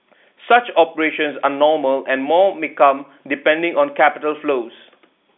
such operations are normal and more may come depending on capital flows